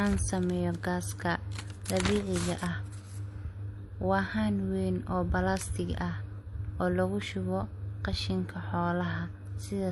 haan sameyo gaaska dabiciga ah waa haan weyn oo plastic ah oo lagu shubo qashinka xolaha sida